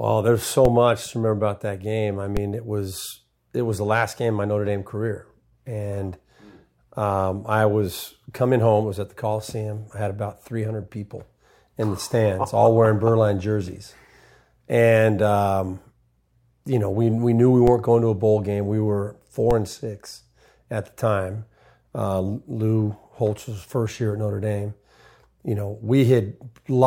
Oh, there's so much to remember about that game. I mean, it was it was the last game of my Notre Dame career, and um, I was coming home. It was at the Coliseum. I had about 300 people in the stands, all wearing Beuerlein jerseys, and um, you know, we we knew we weren't going to a bowl game. We were four and six at the time. Uh, Lou Holtz's first year at Notre Dame you know, we had